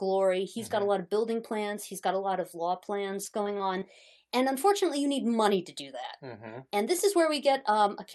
glory. He's mm-hmm. got a mm-hmm. lot of building plans, he's got a lot of law plans going on. And unfortunately, you need money to do that. Mm-hmm. And this is where we get um, a